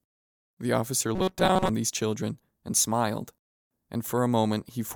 The officer looked down on these children and smiled, and for a moment he